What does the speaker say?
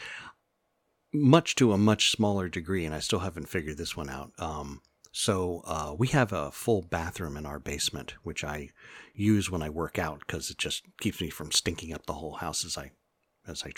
much to a much smaller degree, and I still haven't figured this one out. Um, so uh, we have a full bathroom in our basement, which I use when I work out because it just keeps me from stinking up the whole house as I as I